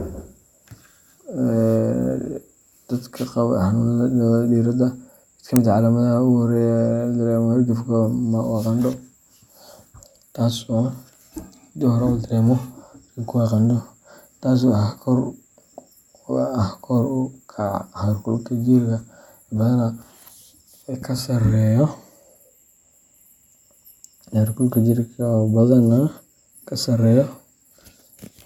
kiimiko ah sida kuwa warshadaysan. Dhaqanka daawada dirka sidoo kale wuxuu dadka barayaa isku filnaansho iyo in laga faa’iideysto khayraadka dabiiciga ah ee deegaanka ku hareeraysan. Doorkooda waa mid muuqda waana sababta ay weli muhiim u yihiin xitaa xilligan casriga